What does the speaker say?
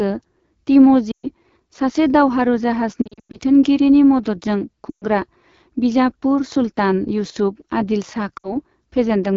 टिम'जी, सासे दावहारु जाहाजनि बिथोनगिरिनि मददजों खुंग्रा बीजापुर सुल्तान इउसुफ आदिल शाहखौ फेजेनदोंमोन।